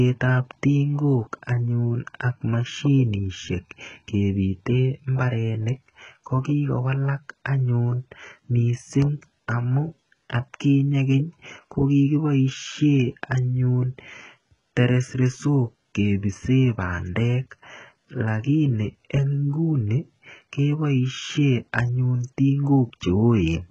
ap tingok anyun ak mashinishek kepite mbarenik ko kikowalak anyun missinh' amu atkinye keny ko kikipoishe anyun tereresok lakini eng' inguni kepoishe anyun tingok che oeen.